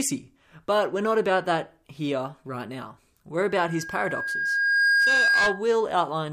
juicy, but we're not about that here right now. We're about his paradoxes. So I will outline